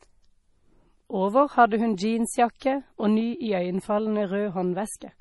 Over hadde hun jeansjakke og ny iøynefallende rød håndveske.